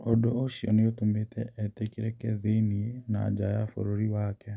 Ũndũ ũcio nĩ ũtũmĩte etĩkĩrĩke thĩinĩ na nja ya bũrũri wake.